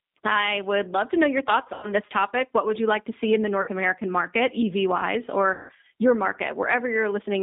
I would love to know your thoughts this topic. What would you like to see in the North American market, EV wise, or your market, wherever you're listening